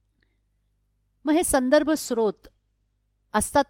मग हे संदर्भ स्रोत असतात